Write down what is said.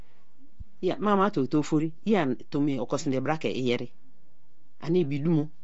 iyea mama a tie gote ofori; ye tomi oko sme te bra ke yeri, ani ibi dumo;